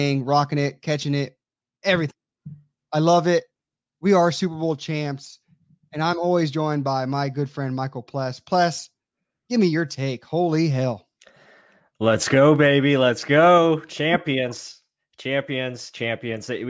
thing, rocking it, catching it, everything. I love it. We are Super Bowl champs. And I'm always joined by my good friend Michael Pless. Pless, give me your take. Holy hell. Let's go, baby. Let's go. Champions, champions, champions.